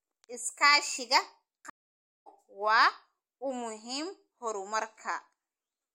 Iskaashiga waa u muhiim horumarka.